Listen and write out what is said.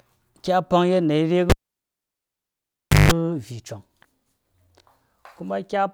kya paŋ yanayi righan tavi chong Kuma kya